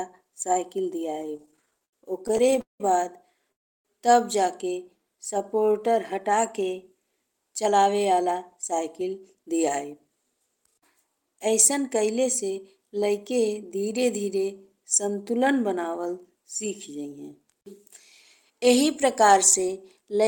Cycle दियाइब। ओकरे बाद तब जाके सपोर्टर हटा के चलावे वाला साइकिल दियाइब। अइसन कइले से लाइके धीरे धीरे संतुलन बनावल सिखी जाईहे। एही प्रकार से